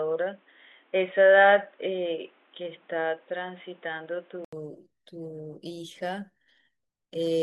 Esa edad eh, que está transitando tu, tu hija